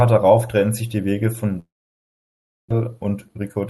darauf trennten sich die Wege von Blackwell und "Rykodisc".